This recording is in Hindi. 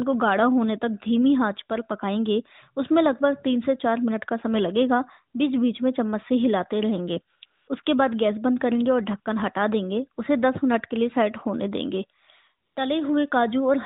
को गाढ़ा होने तक धीमी आंच पर पकाएंगे उसमें लगभग तीन से चार मिनट का समय लगेगा बीच बीच में चम्मच से हिलाते रहेंगे उसके बाद गैस बंद करेंगे और ढक्कन हटा देंगे उसे दस मिनट के लिए सेट होने देंगे तले हुए काजू और